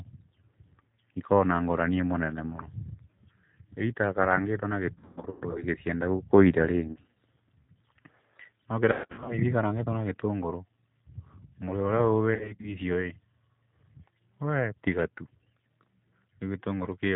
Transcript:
ikoragwo na ngũrani nene mũno. Irio itakarangĩtwo na gĩtũngũrũ ndũngĩcienda kũiria rĩngĩ. No iria ikarangĩtwo na gĩtũngũrũ mũrĩo ũrĩa wĩ irio icio ĩĩ we tiga tu. Rĩu gĩtũngũrũ kĩ